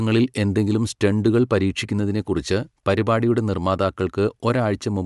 യോഗങ്ങളിൽ എന്തെങ്കിലും സ്റ്റണ്ടുകൾ പരീക്ഷിക്കുന്നതിനെക്കുറിച്ച് പരിപാടിയുടെ നിർമ്മാതാക്കൾക്ക് ഒരാഴ്ച മുമ്പ്